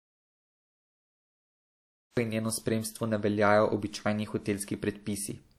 hotelsko in njeno spremstvo ne veljajo običajni hotelski predpisi.